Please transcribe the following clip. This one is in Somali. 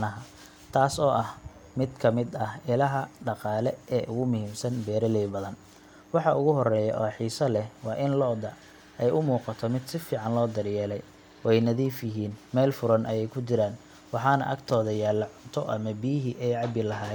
caanaha, taas oo ah mid ka mid ah ilaha dhaqaale ee ugu muhiimsan beeraley badan. Waxa ugu horreeya ee xiiso leh waa in lo’da ay u muuqato mid si fiican loo daryeelay way nadiif yihiin, meel furan ayay ku jiraan, waxaana agtooda yaalla cunto ama biyihii ay cabi lahaayeen.